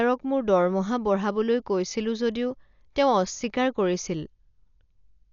মোৰ দৰমহা বঢ়াবলৈ কৈছিলোঁ যদিও তেওঁ অস্বীকাৰ কৰিছিল।